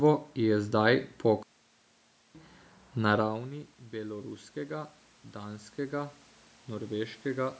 je zdaj po na ravni beloruskega, danskega, norveškega,